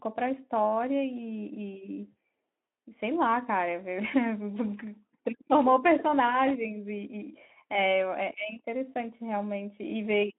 pra história e, e- e sei lá, cara, transformou personagens e, e é, é é interessante, realmente, e ver